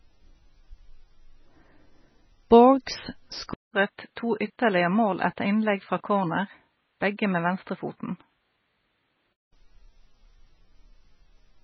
Borges scoret to ytterligere mål etter innlegg fra corner , begge med venstrefoten.